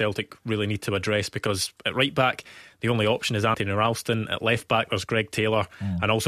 Celtic really need to address because at right back, the only option is Anthony Ralston. At left back, there's Greg Taylor mm. and also